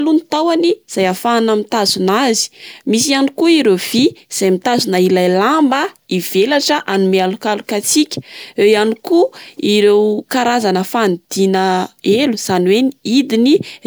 aloha ny tahony, izay ahafahana mitazona azy. Misy ihany koa ireo vy, izay mitazona ilay lamba hivelatra hanome alokaloka atsika. Eo ihany koa ireo karazana fanidina elo, izany hoe ny idiny